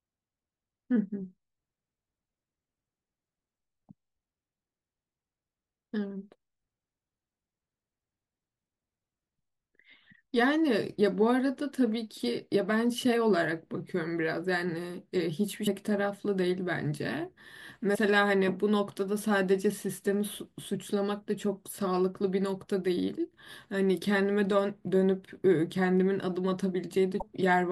hı hı. Evet. Yani ya bu arada tabii ki ya ben şey olarak bakıyorum biraz yani e, hiçbir tek taraflı değil bence. Mesela hani bu noktada sadece sistemi su- suçlamak da çok sağlıklı bir nokta değil. Hani kendime dön dönüp e, kendimin adım atabileceği de çok yer